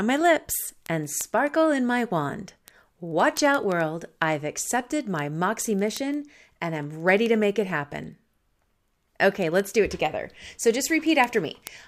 my lips, and sparkle in my wand. Watch out, world! I've accepted my Moxie mission and I'm ready to make it happen. Okay, let's do it together. So just repeat after me